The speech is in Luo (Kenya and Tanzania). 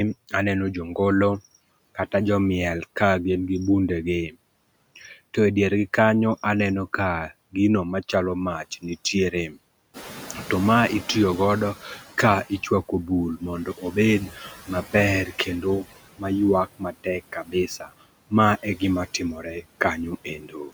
aneno jo ngolo kata jomiel ka gin gi bundegi. To edier gi kanyo aneno ka gino machalo mach nitiere. To ma itiyo godo kichwako bul mondo obed maber kendo maywag kendo mayuak matek kabisa. Ma egima timore kanyo endo.